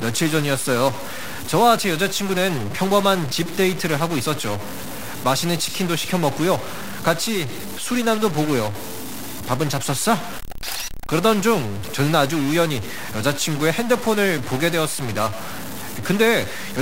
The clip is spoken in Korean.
며칠 전이었어요. 저와 제 여자친구는 평범한 집 데이트를 하고 있었죠. 맛있는 치킨도 시켜 먹고요. 같이 수리남도 보고요. 밥은 잡섰어? 그러던 중 저는 아주 우연히 여자친구의 핸드폰을 보게 되었습니다. 근데